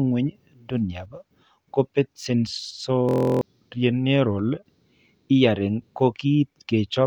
ng'weny duniap kebet sensorineural hearing ko ki kechop